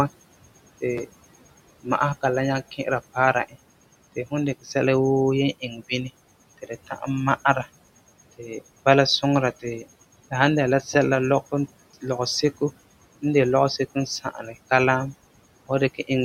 ti ma'asega la nyaa ki'ira paara e ti fum n dikɛ sɛla woo yen iŋɛ bini ti di ta'am ma'ara ti bala suŋera ti la san dɛna la sɛla, lɔkɔ, lɔgeseko n de lɔgeseko n sa'ani kalam, fu wan dikɛ iŋɛ